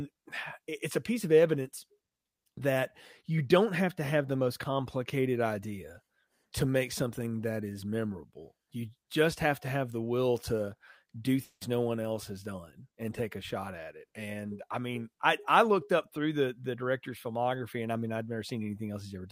it's a piece of evidence that you don't have to have the most complicated idea to make something that is memorable you just have to have the will to do things no one else has done and take a shot at it. And I mean, I, I looked up through the the director's filmography and I mean, I'd never seen anything else he's ever